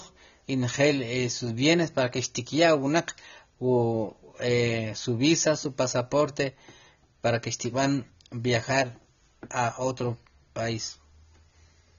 i njel sus viene para ke xtikyaa wnaq wu e su visa o su pasaporte para ke xtib'an viajar a otro país.